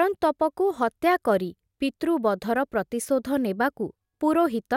ପରନ୍ତପକୁ ହତ୍ୟାକରୀ ପିତୃବଧର ପ୍ରତିଶୋଧ ନେବାକୁ ପୁରୋହିତ